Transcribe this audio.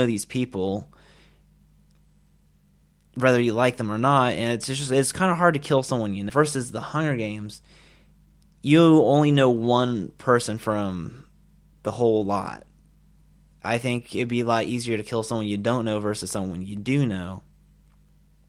these people whether you like them or not, and it's just it's kind of hard to kill someone you Versus the Hunger Games, you only know one person from the whole lot. I think it'd be a lot easier to kill someone you don't know versus someone you do know.